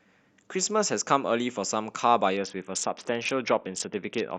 Christmas has come early for some car buyers with a substantial drop in certificate of